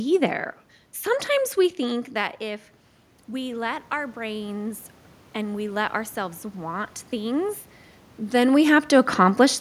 be there. Sometimes we think that if we let our brains and we let ourselves want things, then we have to accomplish